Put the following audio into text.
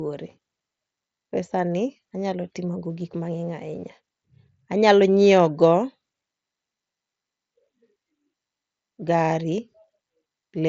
giluore. Pesa ni anyalo timo go gik mang'eny ahinya anyalo nyiewo go gari,